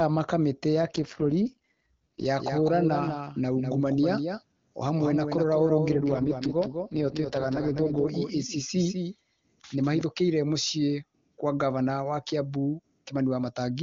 ma kamĩtĩ ya kĩbũrũri, ya kũhũrana na ungumania, o hamwe na kũrora ũrũngĩrĩru wa mĩtugo nĩyo twĩtaga na gĩthũngũ EACC , nĩmahĩthũkĩire mũciĩ kwa ngabana wa Kĩambu, Kimani Wamatangi,